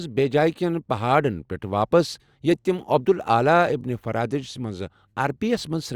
بیجایہ کین پہاڑن پؠٹھ واپس یتہِ تم عبد الآلی ابن فرادج مَنٛز عربی یس مَنٛز